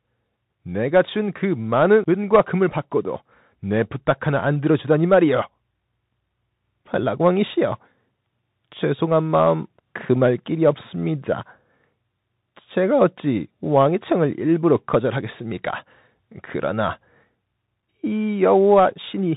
내가 준 그 많은 은과 금을 받고도 내 부탁 하나 안 들어주다니 말이여. 발락왕이시여. 죄송한 마음 그말 길이 없습니다. 제가 어찌 왕의 청을 일부러 거절하겠습니까? 그러나 이 여호와 신이